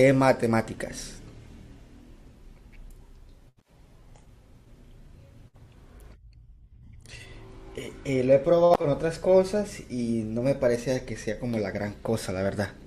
de matemáticas. Eh, eh, lo he probado con otras cosas y no me parece que sea como la gran cosa, la verdad.